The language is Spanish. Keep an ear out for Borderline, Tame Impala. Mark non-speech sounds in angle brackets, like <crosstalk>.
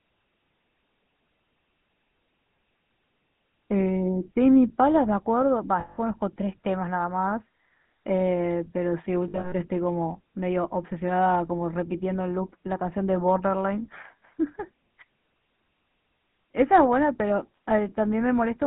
Eh, Tame Pala, me acuerdo, va, conozco tres temas nada más, eh, pero sí, últimamente estoy como medio obsesionada, como repitiendo en loop la canción de Borderline. <laughs> Esa es buena, pero eh, también me molesta